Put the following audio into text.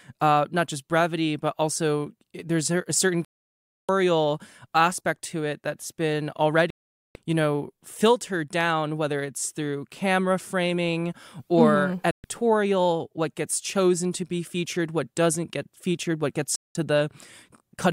uh, not just brevity, but also eh, there's a, certain curatorial aspect to it that's been already, you know, filtered down, whether it's through camera framing or mm-hmm. editorial, what gets chosen to be featured, what doesn't get featured, what gets onto the cutting